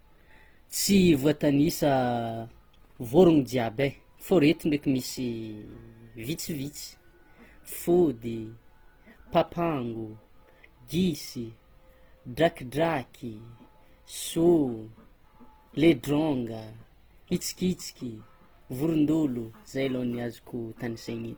tsy voatanisa vorigno jiaby fa reto ndreky misy vitsivitsy fody, papango, gisy, drakidraky, sogno, ledronga, hitsikitsiky, vorondôlo, zay lo ny azoko tanisaina